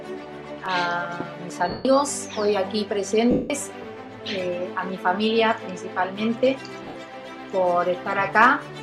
a mis amigos hoy aquí presentes, eh, a mi familia principalmente, por estar acá.